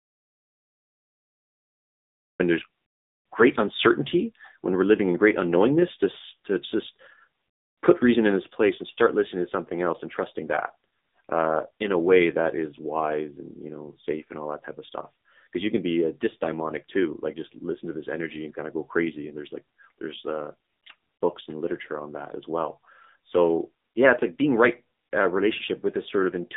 when there's great uncertainty when we're living in great unknowingness to, to just put reason in its place and start listening to something else and trusting that uh, in a way that is wise and you know safe and all that type of stuff because you can be a dysdaimonic too like just listen to this energy and kind of go crazy and there's like there's uh, books and literature on that as well so yeah it's like being right uh, relationship with this sort of